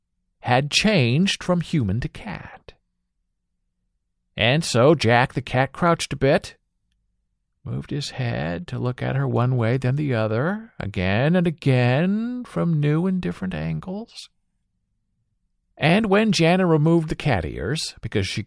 had changed from human to cat. And so Jack the cat crouched a bit, moved his head to look at her one way, then the other, again and again from new and different angles. And when Jana removed the cat ears, because she